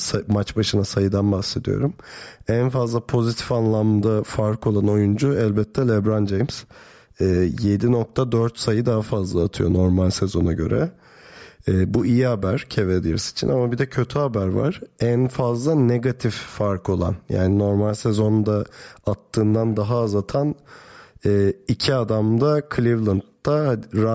maç başına sayıdan bahsediyorum. En fazla pozitif anlamda fark olan oyuncu elbette LeBron James. E, ee, 7.4 sayı daha fazla atıyor normal sezona göre. E, bu iyi haber Cavaliers için ama bir de kötü haber var. En fazla negatif fark olan yani normal sezonda attığından daha az atan e, iki adam da Cleveland'da